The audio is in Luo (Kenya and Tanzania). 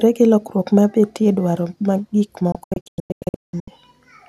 gi lokruok ma betie e dwaro mag gik moko e kinde ka kinde.